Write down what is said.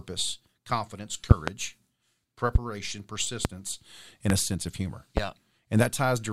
purpose, confidence, courage, preparation, persistence, and a sense of humor. Yeah. And that ties